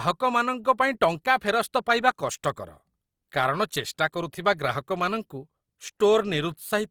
ଗ୍ରାହକମାନଙ୍କ ପାଇଁ ଟଙ୍କା ଫେରସ୍ତ ପାଇବା କଷ୍ଟକର କାରଣ ଚେଷ୍ଟା କରୁଥିବା ଗ୍ରାହକମାନଙ୍କୁ ଷ୍ଟୋର୍‌ ନିରୁତ୍ସାହିତ